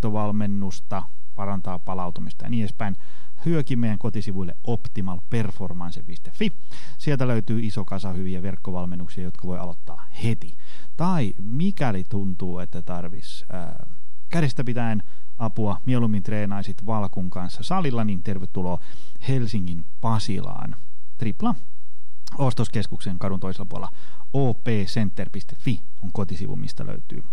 ravintovalmennusta – parantaa palautumista ja niin edespäin. Hyöki meidän kotisivuille optimalperformance.fi. Sieltä löytyy iso kasa hyviä verkkovalmennuksia, jotka voi aloittaa heti. Tai mikäli tuntuu, että tarvis kädestä pitäen apua, mieluummin treenaisit Valkun kanssa salilla, niin tervetuloa Helsingin Pasilaan. Tripla ostoskeskuksen kadun toisella puolella opcenter.fi on kotisivu, mistä löytyy